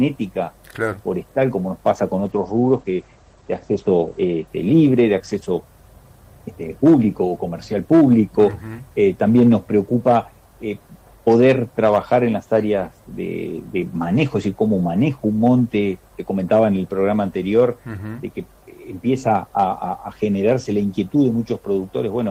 genética forestal, como nos pasa con otros rubros que de acceso este, libre, de acceso este, público o comercial público. Eh, también nos preocupa eh, poder trabajar en las áreas de, manejo, es decir, cómo manejo un monte, que comentaba en el programa anterior, de que empieza a, generarse la inquietud de muchos productores, bueno,